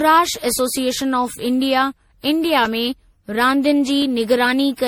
kurash association of India' India में रांदियुनि जे निगरानी